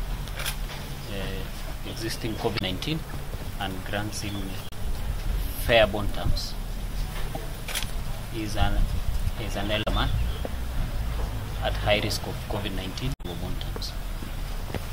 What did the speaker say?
uh, existing COVID-19 and grants in fair bond terms. He's an, he's an elder man at high risk of COVID-19. We bond terms.